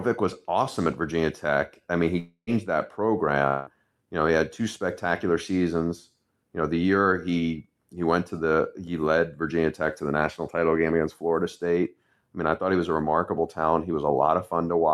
Vick was awesome at Virginia Tech. I mean, he changed that program. You know, he had two spectacular seasons. You know, the year he he went to the he led Virginia Tech to the national title game against Florida State. I mean, I thought he was a remarkable talent. He was a lot of fun to